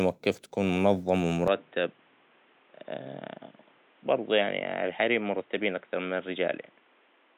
كيف بتكون منظم ومرتب ، بردوا يعنى الحريم مرتبين أكثر من الرجال